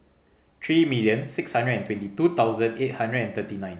three million six hundred and twenty two thousand eight hundred and thirty nine